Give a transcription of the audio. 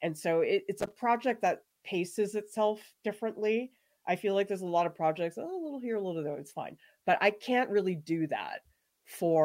And so it, it's a project that paces itself differently. I feel like there's a lot of projects, oh, a little here, a little there, it's fine. But I can't really do that